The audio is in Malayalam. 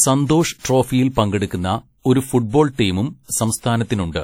സന്തോഷ് ട്രോഫിയിൽ പങ്കെടുക്കുന്ന ഒരു ഫുട്ബോൾ ടീമും സംസ്ഥാനത്തിനുണ്ട്.